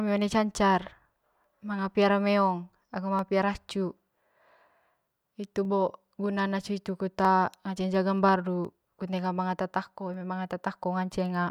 gami one cancar manga pliara meong agu manga pliara acu hitu bo gunan acu hitu ngancenng kut jaga mbaru neka manga ata tako eme manga ata tako nganceng ngo